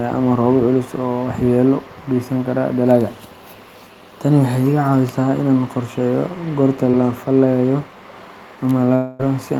ama roobab culus oo waxyeello u geysan kara dalagga. Tani waxay iga caawisaa inaan qorsheeyo goorta la falayo ama la beero, si